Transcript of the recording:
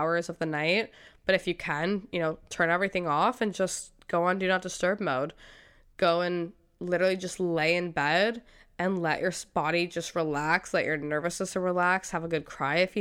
hours of the night. But if you can, you know, turn everything off and just go on do not disturb mode. Go and literally just lay in bed and let your body just relax, let your nervous system relax, have a good cry if you